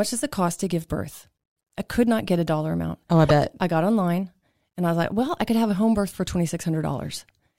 much does it cost to give birth? I could not get a dollar amount. Oh, I bet. I got online and I was like, well, I could have a home birth for $2,600.